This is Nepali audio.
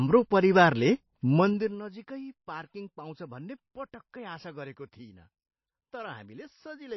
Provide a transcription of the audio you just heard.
हाम्रो परिवारले मन्दिर नजिकै पार्किङ पाउँछ भन्ने पटक्कै आशा गरेको थिइनँ। तर हामीले सजिलैसँग